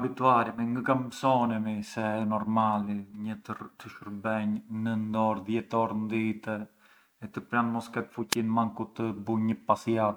abituaremi se ë normali një të shurbenj nënd orë, dhjetë orë ndite të pram mos ketë fuqin manku të bunj një pasiat